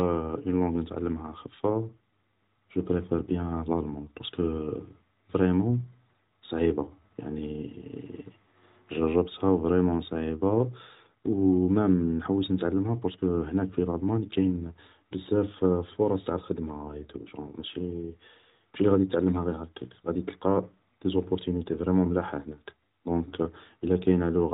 اون لانق نتعلمها خفة جو بريفار بيان لالمون بارسكو فريمون صعيبة يعني جربتها و فريمون صعيبة و مام نحوس نتعلمها بارسكو هناك في لالمان كاين بزف فرص تاع الخدمة أي تو جونغ ماشي لي غادي تتعلمها غي هاكك, غادي تلقا دي زوبورتينيتي فريمون ملاح هناك, دونك الا كاينة لغة